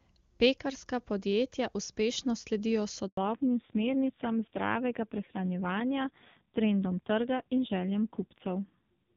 Pekarska podjetja uspešno sledijo sodobnim smernicam zdravega prehranjevanja, trendom trga in željam kupcev.